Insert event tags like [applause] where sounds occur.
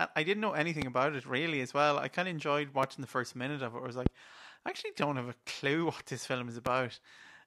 I, I didn't know anything about it really as well. I kind of enjoyed watching the first minute of it. I was like, I actually don't have a clue [laughs] what this film is about.